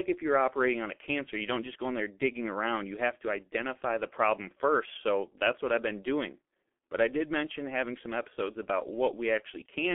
if you're operating on a cancer, you don't just go in there digging around. You have to identify the problem first. So that's what I've been doing. But I did mention having some episodes about what we actually can